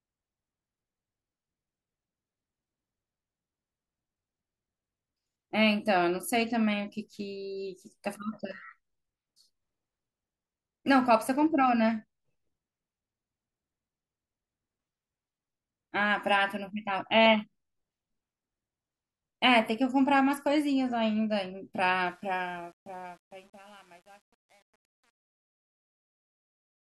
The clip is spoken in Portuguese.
É, então, eu não sei também o que que, que tá faltando. Não, copo você comprou, né? Ah, prato no final. É. É, tem que eu comprar umas coisinhas ainda em- pra, pra, pra, pra entrar lá, mas eu acho que eu- é só pensar, tô falando mais pensar nessa parte